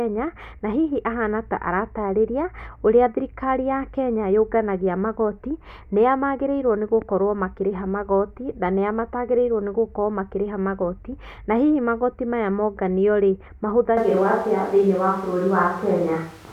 Kenya, na hihi ahana ta aratarĩria ũrĩa thirikari ya Kenya yũnganagia magoti, nĩa magĩrĩirwo nĩgũkorũo makĩrĩha magoti na nĩa matagĩrĩirwo nĩgũkorwo makĩrĩha magoti, na hihi magoti maya monganio-rĩ mahũthagĩrwo atĩa thĩiniĩ wa bũrũri wa Kenya.